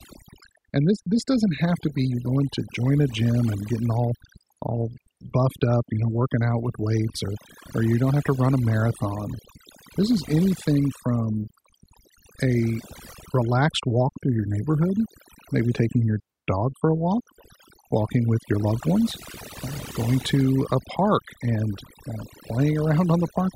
And this this doesn't have to be you going to join a gym and getting all all buffed up, you know, working out with weights, or or you don't have to run a marathon. This is anything from a relaxed walk through your neighborhood, maybe taking your dog for a walk, walking with your loved ones, uh, going to a park and uh, playing around on the park